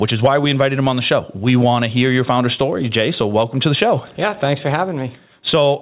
which is why we invited him on the show. We want to hear your founder story, Jay. So welcome to the show. Yeah, thanks for having me. So